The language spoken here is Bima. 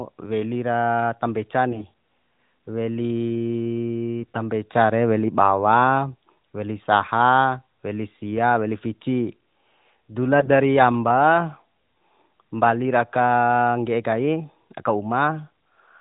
weli ra tambeca ni weli tambeca re weli bawa weli saha weli sia weli fici dula dari amba mbalira aka ngge'e kai aka uma